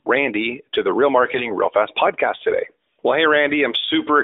Randy to the Real Marketing Real Fast podcast today. Well, hey, Randy, I'm super